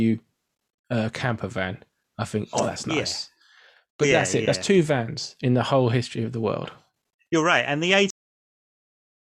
uh, camper van. I think, oh, that's nice. Yeah. But yeah, that's it. Yeah. That's two vans in the whole history of the world. You're right. And the A if